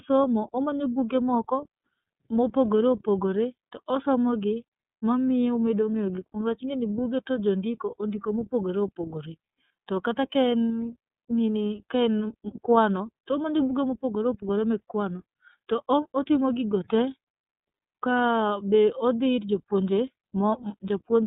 kosesomo, omanyo buge moko mopogoreopogore to osomogi, mamiye omedo ng'eyo gikmoko niwach ing'eni buge to jondiko ondiko mopogore opogore, to kata kaen nini kaen kwano to omanyo buge mopogoreopogore mek kwano to otimo gigo tee, ka be odhii ir jopwonje mo japuonjgi